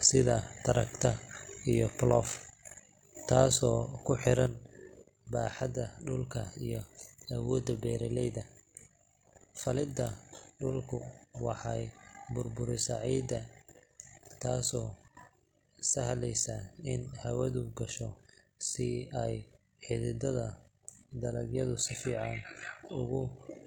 sida tractor iyo plough, taasoo ku xiran baaxadda dhulka iyo awoodda beeraleyda. Falidda dhulku waxay burburisaa ciidda, taasoo sahasha in hawadu gasho si ay xididada dalagyadu si fiican ugu